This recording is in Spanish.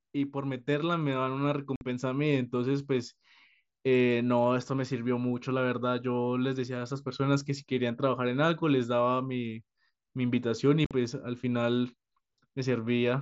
y por meterla me dan una recompensa a mí. Entonces, pues, eh, no, esto me sirvió mucho, la verdad. Yo les decía a esas personas que si querían trabajar en algo, les daba mi, mi invitación y pues al final me servía.